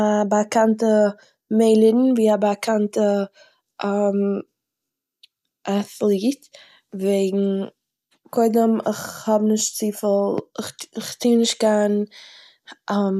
באקאנטע מעלער ווי א באקאנטע אט'לעט וועגן קודם איך האב נישט צופיל- איך טוה נישט קיין